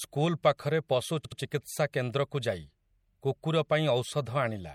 School ପାଖରେ ପଶୁ ଚିକିତ୍ସାକେନ୍ଦ୍ରକୁ ଯାଇ, କୁକୁରପାଇଁ ଔଷଧ ଆଣିଲା ।